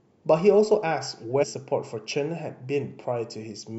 but he also asks where support for Chen had been prior to his